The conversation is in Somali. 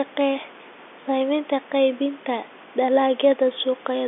Saamaynta qaybinta dalagyada suuqyada.